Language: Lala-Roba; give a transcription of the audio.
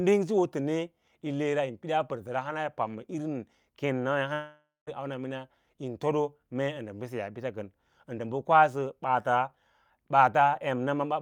díng siiyo təne yi le ra yii pídaa pərtəra nga hana yi pamna irin keẽnonays` hana írin aunamenays yín toɗo ndə mbəseyan ɓiss kən ən siyo kwasə ɓaats emnabs